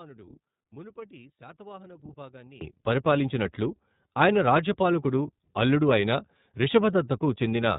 మునుపటి శాతవాహన భూభాగాన్ని పరిపాలించినట్లు ఆయన రాజ్యపాలకుడు, అల్లుడు అయిన రిషభదత్తకు చెందిన